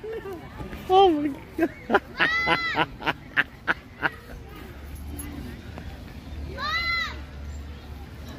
Oh my god.